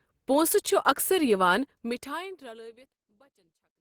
پونٛسہٕ چھِ اکثر یِوان مِٹھاین رلٲوِتھ بَچن چھکنہٕ۔